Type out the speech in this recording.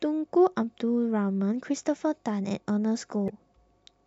Tunku Abdul Rahman Christopher Tan and Ernest Goh